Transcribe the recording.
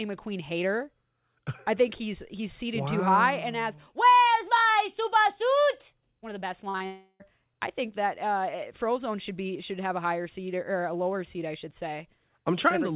McQueen hater, I think he's he's seated wow. too high. And as, where's my super suit? One of the best lines I think that uh, Frozone should be should have a higher seed or, a lower seed, I should say. I'm trying to